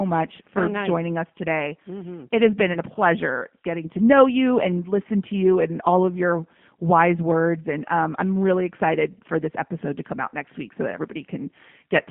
much so for nice. joining us today. Mm-hmm. It has been a pleasure getting to know you and listen to you and all of your wise words. And um, I'm really excited for this episode to come out next week so that everybody can get